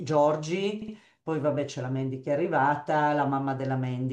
Giorgi, poi vabbè c'è la Mandy che è arrivata, la mamma della Mandy